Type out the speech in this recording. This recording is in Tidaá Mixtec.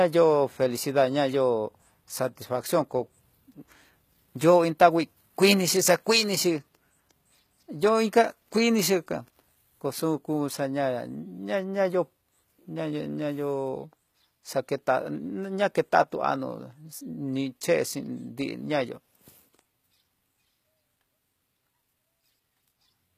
felicidad ña yo sastifación kó yo iin tangui kuinixhi xa kuinixhi yo inka kuinixhi inka koxuku xaña ñaña ñayo ñayó ko xaketa ñaquetatuá ano ni xhexi nriñayu.